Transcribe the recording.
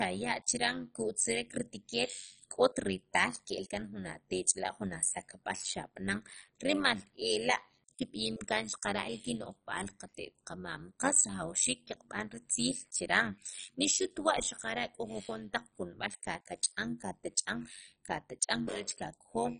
kirya' kan retal nem la sakb'al rimal ela' kib'im kan chaqan qate't qamaam rajawxiik qab'an utziilchiran ni xutwa' ko jujon taq kunb'al kakach'an rech kakojon